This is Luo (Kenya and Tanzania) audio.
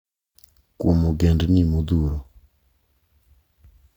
Kuom ogendni modhuro.